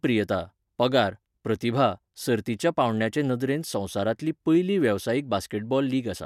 लोकप्रियता, पगार, प्रतिभा, सर्तीच्या पांवड्याचे नदरेन संवसारांतली पयली वेवसायीक बास्केटबॉल लीग आसा.